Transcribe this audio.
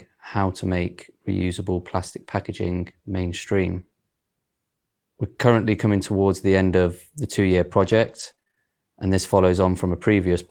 how to make reusable plastic packaging mainstream. We're currently coming towards the end of the two year project, and this follows on from a previous